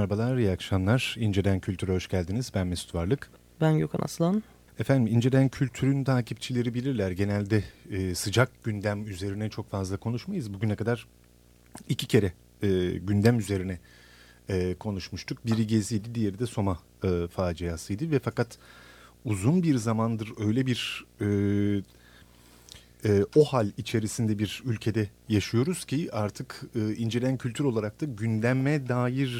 Merhabalar, iyi akşamlar. İnceden Kültür'e hoş geldiniz. Ben Mesut Varlık. Ben Gökhan Aslan. Efendim inceden kültürün takipçileri bilirler. Genelde e, sıcak gündem üzerine çok fazla konuşmayız. Bugüne kadar iki kere e, gündem üzerine e, konuşmuştuk. Biri Gezi'ydi, diğeri de Soma e, faciasıydı. Ve fakat uzun bir zamandır öyle bir... E, e, o hal içerisinde bir ülkede yaşıyoruz ki artık e, incelen kültür olarak da gündeme dair